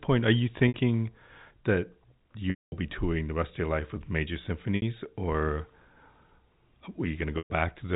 point, are you thinking that you be touring the rest of your life with major symphonies, or were you going to go back to